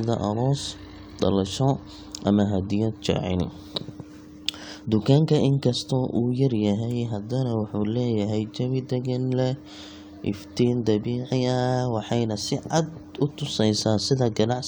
sida aroos, dhalasho, ama hadiyad jacayl. Dukaanka, inkastoo uu yar yahay, haddana wuxuu leeyahay jawi degan, leh iftiin dabiici ah, waxayna si cad u tusaysaa sida ganacsiga